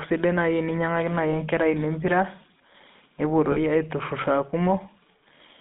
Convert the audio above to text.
sidai naaji eninyiangaki enkerai eno empira nepuo aitururo naaji aa kumok